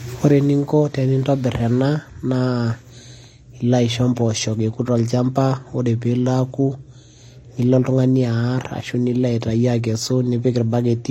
ore eninko tenintobir ena naa ilo aisho impooshok eku tolchampa. ore peelo aaku nilo oltungani aar, ashu nilo aikesu niik irbaketi.